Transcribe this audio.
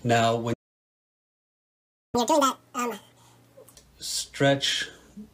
Now, when you're doing that, um, stretch